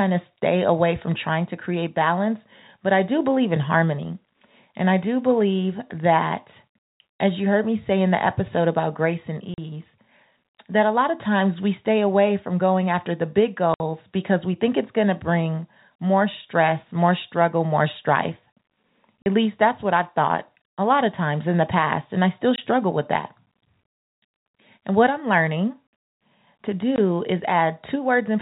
kind of stay away from trying to create balance, but I do believe in harmony. And I do believe that, as you heard me say in the episode about grace and ease, that a lot of times we stay away from going after the big goals because we think it's going to bring more stress, more struggle, more strife. At least that's what I've thought a lot of times in the past, and I still struggle with that. And what I'm learning to do is add two words in